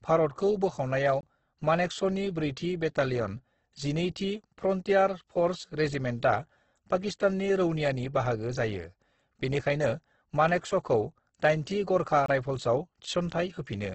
भारतखौ बोखावनायाव मानेकश'नि ब्रैथि बेटालियन, 12थि फ्रन्टियार फ'र्स रेजिमेन्टआ पाकिस्ताननि रौनियानि बाहागो जायो, बिनिखायनो मानेकश'खौ 8थि ग'रखा राइफल्सआव थिस'नथाइ होफिनो।"